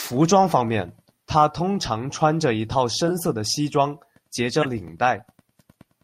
服装方面，他通常穿着一套深色的西装，结着领带。